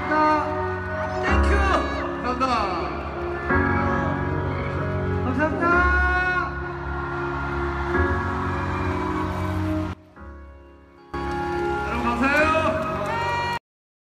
감사합니다 땡큐 감사합니다